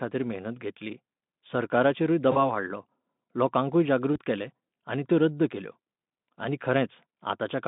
मेहनत घेतली, सरकाराचेरूय दबाव हाडलो, लोकांकूय जागृत केलें, आनी त्यो रद्द केल्यो. आनी खरेंच, आतांच्या